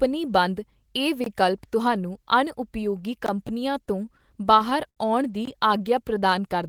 ਬੰਦ ਇਹ ਵਿਕਲਪ ਤੁਹਾਨੂੰ ਅਣਉਪਯੋਗੀ ਕੰਪਨੀਆਂ ਤੋਂ ਬਾਹਰ ਆਉਣ ਦੀ ਆਗਿਆ ਪ੍ਰਦਾਨ ਕਰਦਾ